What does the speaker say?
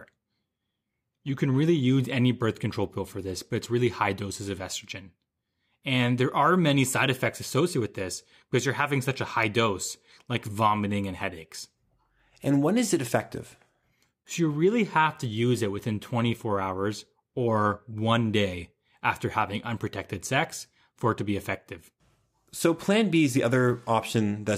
You can really use any birth control pill for this, but it's really high doses of estrogen. And there are many side effects associated with this because you're having such a high dose, like vomiting and headaches. And when is it effective? So you really have to use it within 24 hours or one day after having unprotected sex for it to be effective. So, Plan B is the other option that's